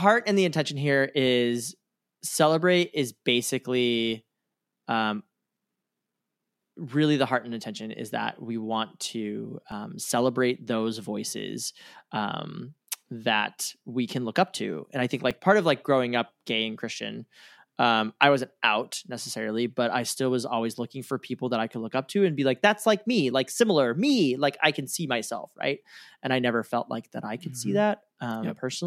heart and the intention here is Celebrate is basically um, really the heart and intention is that we want to um, celebrate those voices um, that we can look up to. And I think like part of like growing up gay and Christian, um, I wasn't out necessarily, but I still was always looking for people that I could look up to and be like, that's like me, like similar me, like I can see myself, right? And I never felt like that I could mm-hmm. see that um, yep. personally,